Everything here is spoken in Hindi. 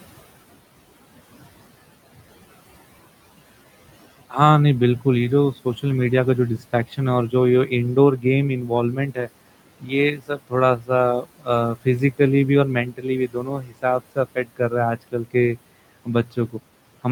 हाँ नहीं बिल्कुल ये जो सोशल मीडिया का जो डिस्ट्रैक्शन है और जो ये इंडोर गेम इन्वॉल्वमेंट है ये सब थोड़ा सा फिजिकली भी और मेंटली भी दोनों हिसाब से अफेक्ट कर रहा है आजकल के बच्चों को